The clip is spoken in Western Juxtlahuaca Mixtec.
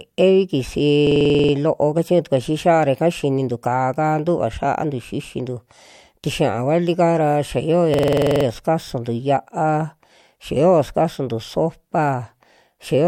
tie'evi kisi loo kachiñu tukua xii xiaa ra yaka xinitu ka'á ka ntuva xiaantu xixintu, tixia vali'ka ra xa yio ya sukasu yia'a, xa yioa sakasuntu sopa, xa